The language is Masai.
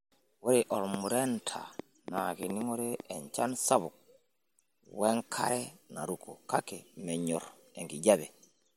Ore ormureenda naa kening'ore enchan sapuk ,wenkare naruko kake menyor enkijiape.